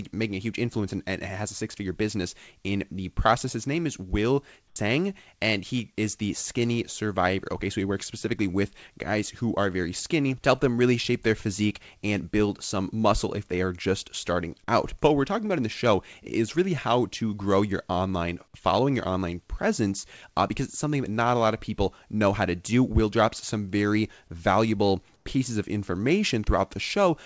making a huge influence and, and has a six-figure business in the process. His name is Will Tsang and he is the skinny survivor. Okay, so he works specifically with guys who are very skinny to help them really shape their physique and build some muscle if they are just starting out. But what we're talking about in the show is really how to grow your online following growing your online presence uh, because it's something that not a lot of people know how to do. Will drops some very valuable pieces of information throughout the show